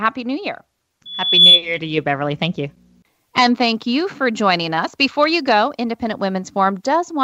Happy New Year. Happy New Year to you, Beverly. Thank you. And thank you for joining us. Before you go, Independent Women's Forum does